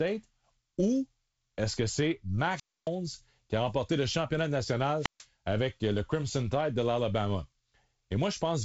State? Ou est-ce que c'est Mac Jones qui a remporté le championnat national avec le Crimson Tide de l'Alabama? Et moi, je pense